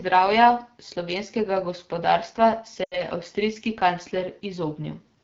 zdravja slovenskega gospodarstva se avstrijski kancler izognil.